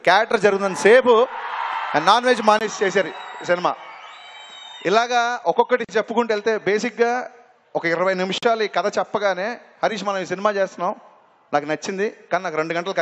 character జరుగుతున్న సేపు non veg మానేసి చేశారు సినిమా ఇలాగా ఒక్కొక్కటి చెప్పుకుంటూ వెళ్తే బేసిక్గా ఒక ఇరవై నిమిషాలు ఈ కథ చెప్పగానే హరీష్ మనం ఈ సినిమా చేస్తున్నాం నాకు నచ్చింది కానీ నాకు రెండు గంటలు